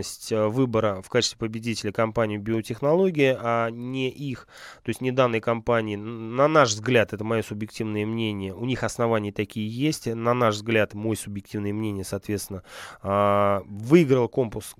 э, выбора в качестве победителя компанию биотехнологии, а не их, то есть не данной компании. На наш взгляд, это мое субъективное мнение, у них основания такие есть, на наш взгляд, мой субъективное мнение, соответственно, а, выиграл компас,